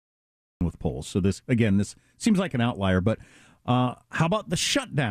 with polls. So this again, this seems like an outlier. But uh, how about the shutdown?